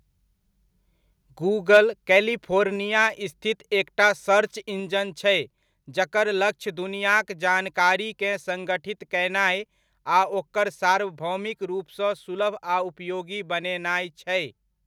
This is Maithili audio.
गूगल, कैलिफोर्निया स्थित एकटा सर्च इंजन छै जकर लक्ष्य दुनियाक जानकारीकेँ संगठित कयनाय आ ओकरा सार्वभौमिक रूपसँ सुलभ आ उपयोगी बनेनाय छै।